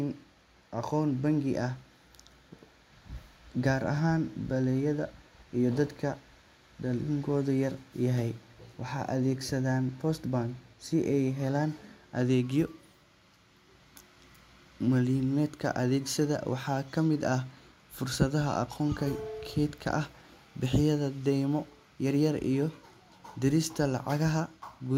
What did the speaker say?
akoon bangi, gaar ahaan beeraleyda iyo dadka dakhligoodu yar yahay, waxay adeegsadaan Post Bank si ay u helaan adeegyo maaliyadeed. Adeegyadiisa waxaa ka mid ah furashada akoonyo kayd ah, bixinta deymo yaryar, iyo dirista lacagaha